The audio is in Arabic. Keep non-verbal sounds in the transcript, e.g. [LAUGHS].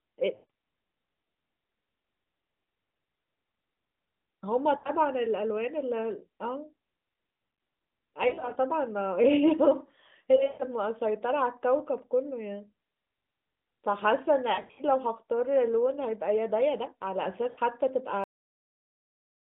إيه، هما طبعا الالوان اللي اه ايوه طبعا ما [LAUGHS] هي هي اللي مسيطرة على الكوكب كله يعني فحاسه ان اكيد لو هختار لون هيبقى يا ده يا ده على اساس حتى تبقى